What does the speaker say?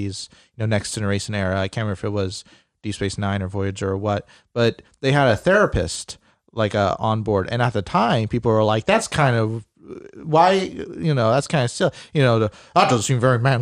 you know, Next Generation era. I can't remember if it was Deep Space Nine or Voyager or what, but they had a therapist like uh, on board, and at the time, people were like, "That's kind of." Why you know that's kind of still you know the, that doesn't seem very manly